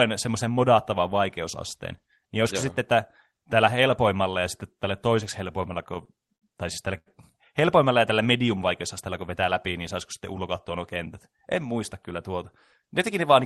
semmoisen modaattavan vaikeusasteen. Niin olisiko Joo. sitten että tällä helpoimmalla ja sitten tälle toiseksi helpoimmalla, kun, tai siis tälle helpoimmalla tällä medium-vaikeusasteella, kun vetää läpi, niin saisiko sitten ulkottua nuo kentät. En muista kyllä tuota. Ne ne vaan niin